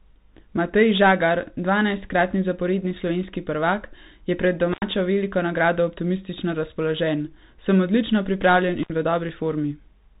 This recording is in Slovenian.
Matej Žagar, dvanajstkratni zaporedni slovenski prvak, je pred domačo veliko nagrado optimistično razpoložen: "Sem odlično pripravljen in v dobri formi.